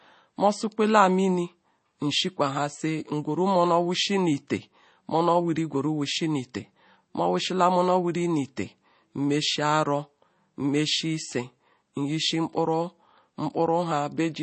mosuzukwela mimi nshrekwa hasi ngwuru monor wiri wusi nu itia mo wushiela ironor wiri nu itea nmesia mgburo oop